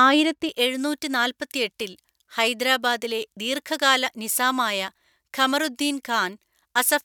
ആയിരത്തിഎഴുനൂറ്റിനാല്‍പ്പത്തെട്ടില്‍, ഹൈദ്രാബാദിലെ ദീർഘകാല നിസാമായ ഖമർ ഉദ്ദീൻ ഖാൻ, അസഫ്